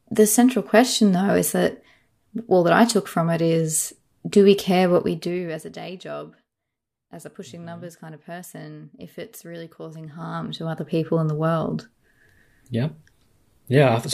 the central question though is that all that I took from it is do we care what we do as a day job, as a pushing mm-hmm. numbers kind of person, if it's really causing harm to other people in the world? Yeah. Yeah. So